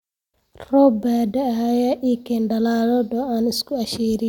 Roob baa da'aya ii keena dallado aan isku aasheriyo